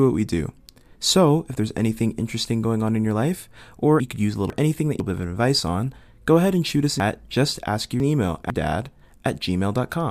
what we do. So, if there's anything interesting going on in your life, or anything that you could use a little bit of advice on, go ahead and shoot us an email at justaskyourdad at gmail.com.